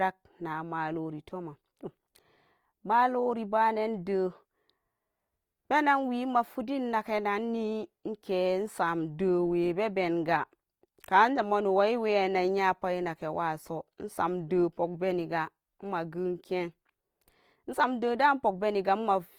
na malore tomman malore banen de penan we mmafiddin wekesan de webe ben ka den benan we nmafiddin nagani weke insamda webeben ga pende wesamda puk benniga we samde dan puk benna ga